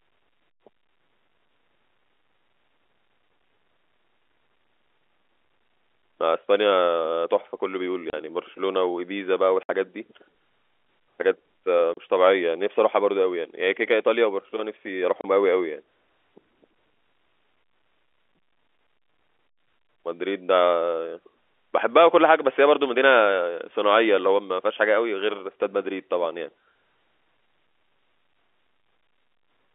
لا، اسبانيا تحفه كله بيقول يعني برشلونه وابيزا بقى والحاجات دي حاجات آه، مش طبيعيه يعني. نفسي اروحها برضو قوي يعني هي كيكه ايطاليا وبرشلونه نفسي اروحهم قوي قوي يعني مدريد ده بحبها وكل حاجه بس هي برضو مدينه صناعيه اللي هو ما فيهاش حاجه قوي غير استاد مدريد طبعا يعني